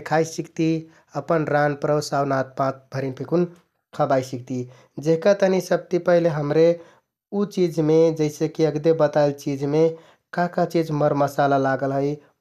खाइ सिक्ति । अपन रानपरोस आउ नाँतपाँतभरिन फेकुन खबाइ सिक्ति । जेहका तहनि सबति पहिले हमरे उ चिझमे-जैसेकि अगदे बताइल चिझमे का का चिझ मरमसाला लागल है,